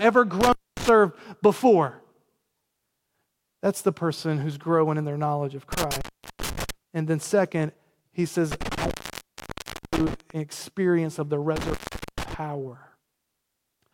grown served before. That's the person who's growing in their knowledge of And then, second, he says, an experience of the power